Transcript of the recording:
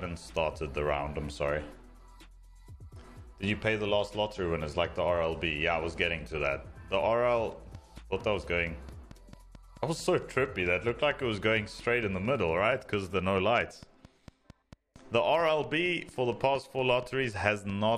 hadn't started the round, I'm sorry. Did you pay the last lottery? when it's like the RLB? Yeah, I was getting to that. The RL, thought that was going. That was so trippy. That looked like it was going straight in the middle, right? Because the no lights. The RLB for the past four lotteries has not